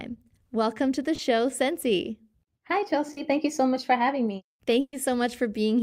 Welcome to the show, Sensi. Hi, Chelsea. Thank you so much for having me. Thank you so much for being